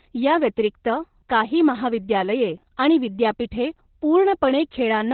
याव्यतिरिक्त, काही महाविद्यालये आणि विद्यापीठे पूर्णपणे खेळांना